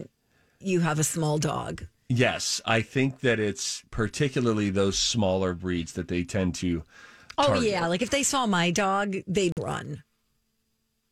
you have a small dog. Yes, I think that it's particularly those smaller breeds that they tend to Oh yeah, like if they saw my dog, they'd run.